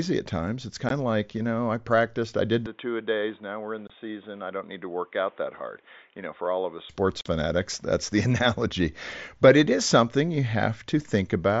at times. It's kind of like, you know, I practiced, I did the two a days, now we're in the season, I don't need to work out that hard. You know, for all of us sports fanatics, that's the analogy. But it is something you have to think about